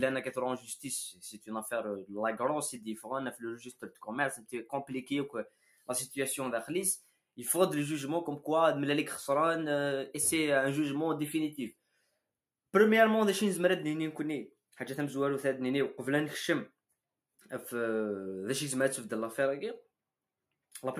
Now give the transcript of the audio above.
qui en justice c'est une affaire euh, la grosse est différente le registre de commerce est compliqué la situation d'Achlis. Il faut le jugement comme quoi euh, et c'est un jugement définitif. Premièrement, des euh, choses malades que c'est حاجه تم زوالو ثاد نيني وقبل نكشم في ذا شي زمات في الله de لا